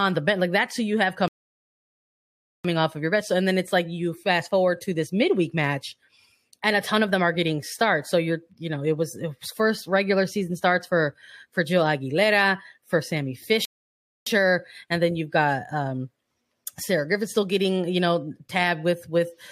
on the bench. Like that's who you have coming off of your bench. So, and then it's like you fast forward to this midweek match, and a ton of them are getting starts. So you're, you know, it was, it was first regular season starts for for Jill Aguilera, for Sammy Fisher, and then you've got um Sarah Griffith still getting, you know, tabbed with with